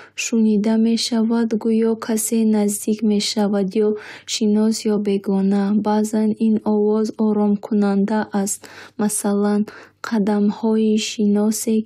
шунида мешаванд, гӯё касе наздик мешавад — ё шинос, ё бегона. Баъзан ин овоз оромкунанда аст, масалан, қадамҳои шиносе,